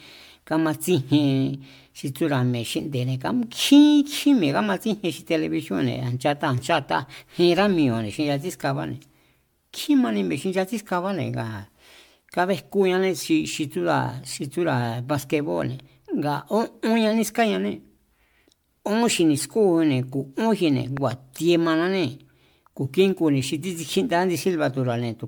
kámatsíjien xi tsúra̱ mi̱e̱ xinde̱ne̱, nga nkjín, nkjín mi̱e̱ kámatsíjien xi telebisíónba̱ne̱ a̱ nchata a̱ nchata jenrá mi̱e̱ba̱ne̱ xi nchatsískabáne̱, nkjín mani mi̱e̱ xi nchatsískábáne̱ ngaa̱ kábejkúñane xi tsúra̱, xi tsúra̱ baskebóo̱lne̱ nga ón ónña nískañané, ón xi nískóo̱jine̱ ku̱ ón jine̱ kua̱ tie mananée̱ ku̱ kíngune̱ xi títsikjíndá índi sílbatu̱ra̱